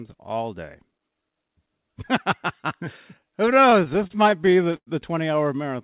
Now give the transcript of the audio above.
all day. Who knows? This might be the, the 20 hour marathon